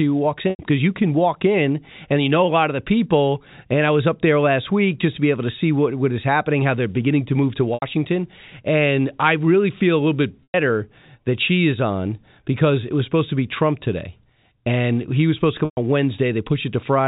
who walks in because you can walk in and you know a lot of the people. And I was up there last week just to be able to see what, what is happening, how they're beginning to move to Washington. And I really feel a little bit better that she is on because it was supposed to be Trump today. And he was supposed to come on Wednesday. They pushed it to Friday.